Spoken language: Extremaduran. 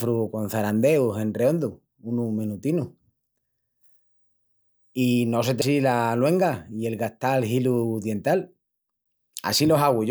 con çarandeus en reondu unus menutinus. i No se te passi la luenga i el gastal hilu diental. Assín lo hagu